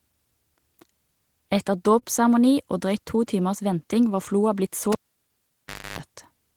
Etter dåpsseremoni og drøyt to timers venting var floa blitt så fløt.